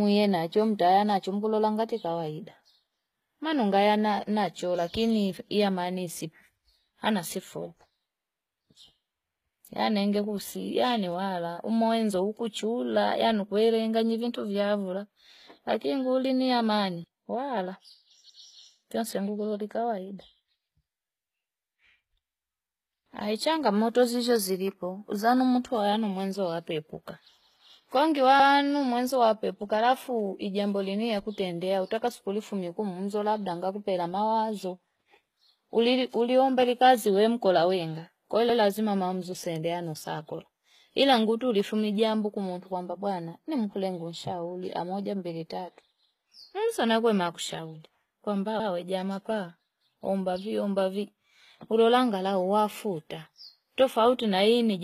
muiya nacho mtayana nacho mbulolangati kawida, manungaya na- nacho lakini iyamani si anasifu yani ngekusi yani wala umuenzo ukuchula yani kuerenga nyi vitu vya vula lakini nguli ni amani walaa kiyasunguloli kawaida aichangamoto zizo zilipo zanu mutuayane mwenzo wapepuka kwai ngi waanu mwanzo wa pepuka alafu ijambo linie ni kutendea utaka siku lifumie kumzolabda ngakupela mawazo ulili uliombela kazi we mkola wenga kwahiyo maamuzi siendeano sawa, ila ngutu fulijamu kwamba bwana ninkululengu nshaudi amoja mbili taaatu nsanagwe nakushauri kwamba we jamaka omba vi omba vi kulola angalau wafuta tofauti na ii ni